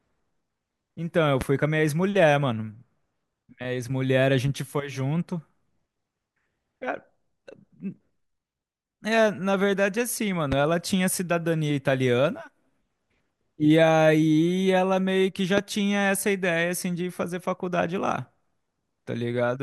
Então, eu fui com a minha ex-mulher, mano. Minha ex-mulher, a gente foi junto. Cara, É, na verdade, é assim, mano, ela tinha cidadania italiana e aí ela meio que já tinha essa ideia, assim, de fazer faculdade lá, tá ligado?